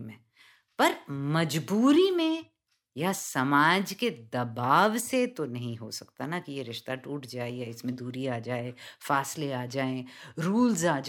मैं पर मजबूरी में या समाज के दबाव से तो नहीं हो सकता ना कि ये रिश्ता टूट जाए या इसमें दूरी आ जाए फासले आ जाएं रूल्स आ